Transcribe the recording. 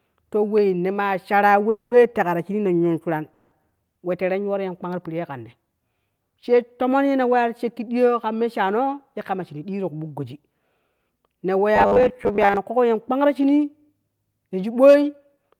te ne ma shara wee ta ka ti shine nan ye sharan wee te ran yu ro we kpang ti pene kan ne te tomon ye ne wee ya te shan ki din yono ti sha ke me sha no ye kama shun din ti ku buk goji ne wee sháu ye no kogo yen kpang tee shine yen ju mo